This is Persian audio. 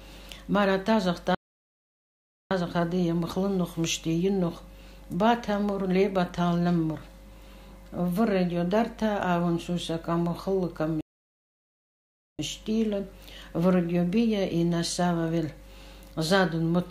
مارا رتازخ تازخ هذه مخلن نخ مشتي با تمر همور لي باتال نمر ورديو درتا أون سوسا كم خل كم مشتيل ورديو بيا إن سافا زادن